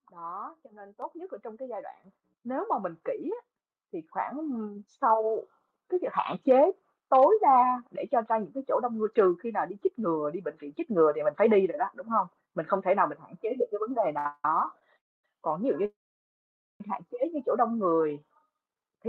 Đó, cho nên tốt nhất là trong cái giai đoạn nếu mà mình kỹ thì khoảng, sau tức là hạn chế tối đa để cho ra những cái chỗ đông người, trừ khi nào đi chích ngừa, đi bệnh viện chích ngừa thì mình phải đi rồi đó, đúng không Mình không thể nào mình hạn chế được cái vấn đề đó. Còn ví dụ như hạn chế những chỗ đông người thì